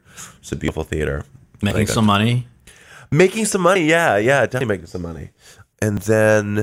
It's a beautiful theater. Making some money. Making some money. Yeah, yeah, definitely making some money. And then